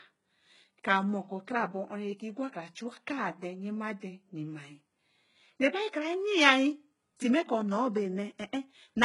oka mor ko konabow ā re ke re ke gwa kara chui aka den yema. re baī kara yeni tima koo nōr baī mēē